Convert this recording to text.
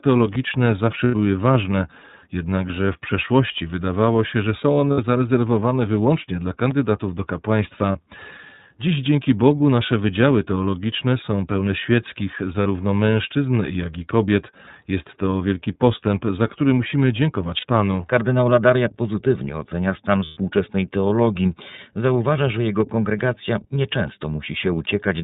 teologiczne zawsze były ważne, jednakże w przeszłości wydawało się, że są one zarezerwowane wyłącznie dla kandydatów do kapłaństwa. Dziś dzięki Bogu nasze wydziały teologiczne są pełne świeckich, zarówno mężczyzn, jak i kobiet. Jest to wielki postęp, za który musimy dziękować Panu. Kardynał Ladaria pozytywnie ocenia stan współczesnej teologii. Zauważa, że jego kongregacja nieczęsto musi się uciekać